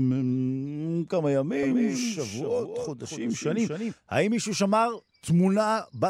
ששומרים כמה ימים, שבועות, חודשים, שנים. האם מישהו שמר תמונה בת